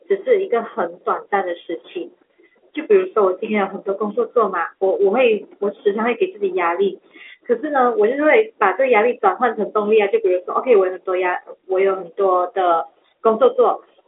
只是一个很短暂的时期。就比如说我今天有很多工作做嘛，我我会我时常会给自己压力，可是呢，我就会把这个压力转换成动力啊。就比如说，OK，我有很多压，我有很多的工作做，